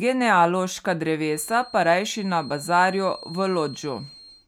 Genealoška drevesa pa rajši na bazarju v Lodžu.